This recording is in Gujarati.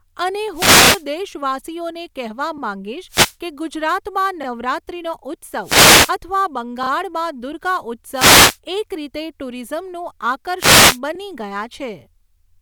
અને હું તો દેશવાસીઓને કહેવા માંગીશ કે ગુજરાતમાં નવરાત્રીનો ઉત્સવ અથવા બંગાળમાં દુર્ગા ઉત્સવ એક રીતે ટુરીઝમનું આકર્ષણ બની ગયા છે.